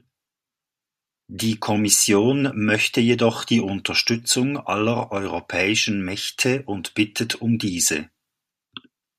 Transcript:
Die Kommission möchte jedoch die Unterstützung aller europäischen Mächte und bittet um diese.